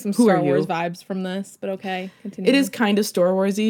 some star wars vibes from this but okay continue. it is kind of star warsy